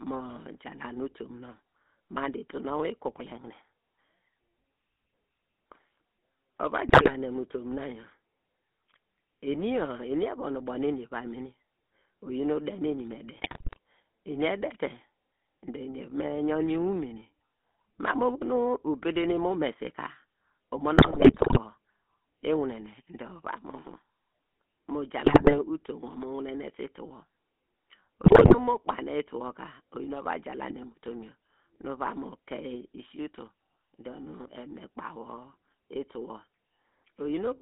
mo jalane utom nonwa dor ituw nonw ikukulene ova jalenem utom na yor em yor, eni evon ubo neni eva mene, oyin de nu eni me de, eni ede te dor eni evon me yon mu umene ma mu oho nu ebene mu umesi ka, umon okunu ituwo iwinene dor uva mu jalane utom wor mu winenese ituwor, oho nu mu kpane ituwo ka oyin ova jalane yor nu uva mu keyi usi utuwo ka dor nu eva me kpa wor ituwo, oyin oho